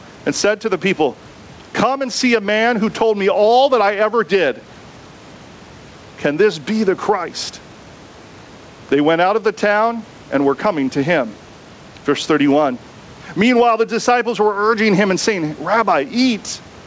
and said to the people, Come and see a man who told me all that I ever did. Can this be the Christ? They went out of the town and were coming to him. Verse 31. Meanwhile, the disciples were urging him and saying, Rabbi, eat.